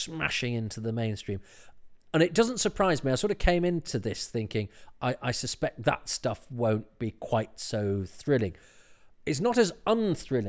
smashing into the mainstream. And it doesn't surprise me. I sort of came into this thinking I, I suspect that stuff won't be quite so thrilling. It's not as unthrilling